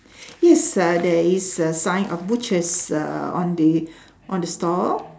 yes ah there is a sign of butchers uh on the on the store